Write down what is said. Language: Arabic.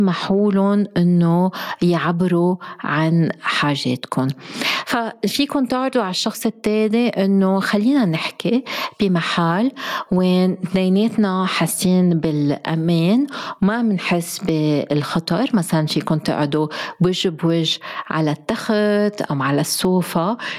تسمحوا لهم انه يعبروا عن حاجاتكم ففيكم تعرضوا على الشخص التاني انه خلينا نحكي بمحل وين اثنيناتنا حاسين بالامان ما بنحس بالخطر مثلا فيكم تقعدوا وجه بوجه على التخت او على السوفا